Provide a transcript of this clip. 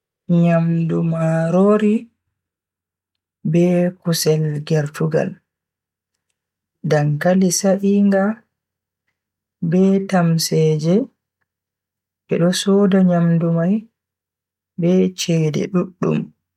Nyamdu marori be kusel gertugal, dankali sa'inga, be tamseeje. Bedo soda nyamdu mai be cede duddum.